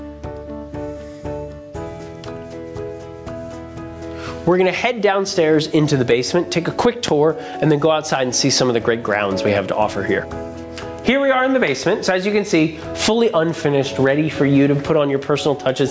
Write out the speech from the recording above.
We're gonna head downstairs into the basement, take a quick tour, and then go outside and see some of the great grounds we have to offer here. Here we are in the basement. So as you can see, fully unfinished, ready for you to put on your personal touches